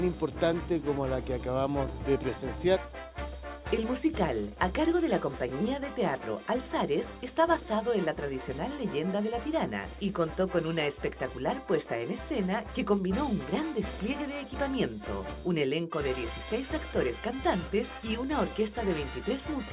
importante como la que acabamos de presenciar. El musical, a cargo de la compañía de teatro Alzares, está basado en la tradicional leyenda de la tirana y contó con una espectacular puesta en escena que combinó un gran despliegue de equipamiento, un elenco de 16 actores cantantes y una orquesta de 23